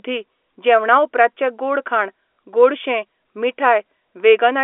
जेवणा उपरांतचें गोड खाण, गोडशें, मिठाय, वेेगन